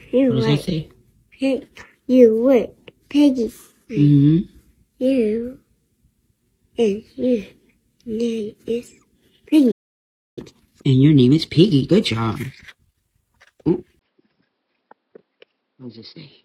what does that say? Pig. You were piggy. Mm-hmm. You and you name is pig. And your name is Piggy. Good job. Ooh. What does it say?